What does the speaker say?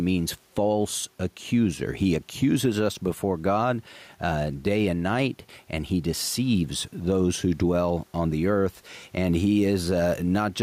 means false accuser. He accuses us before God uh, day and night, and he deceives those who dwell on the earth. And he is uh, not